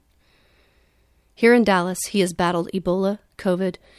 Here in Dallas, he has battled Ebola, COVID,